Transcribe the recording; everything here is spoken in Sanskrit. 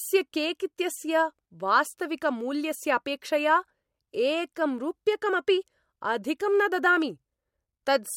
अस्य केक् इत्यस्य वास्तविकमूल्यस्य अपेक्षया एकं रूप्यकमपि अधिकं न ददामि। तत्